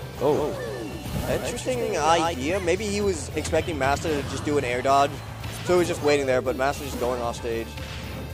Oh, Interesting idea. Maybe he was expecting Master to just do an air dodge. So he was just waiting there, but Master's just going off stage.